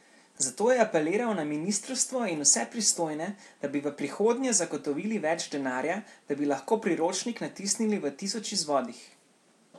Zato je apeliral na ministrstvo in vse pristojne, da bi v prihodnje zagotovili več denarja, da bi lahko priročnik natisnili v tisoč izvodih.